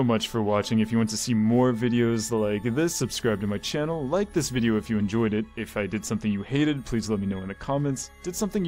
much for watching. If you want to see more videos like this, subscribe to my channel, like this video if you enjoyed it. If I did something you hated, please let me know in the comments. Did something